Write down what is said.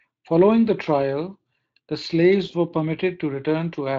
Following the trial, the slaves were permitted to return to